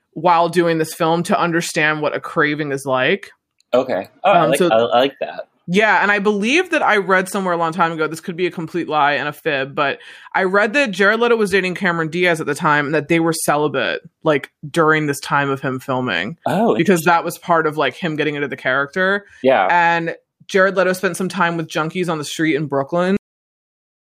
while doing this film to understand what a craving is like. Okay. Oh, um, I, like, so, I like that. Yeah, and I believe that I read somewhere a long time ago. This could be a complete lie and a fib, but I read that Jared Leto was dating Cameron Diaz at the time, and that they were celibate like during this time of him filming. Oh, because that was part of like him getting into the character. Yeah, and Jared Leto spent some time with junkies on the street in Brooklyn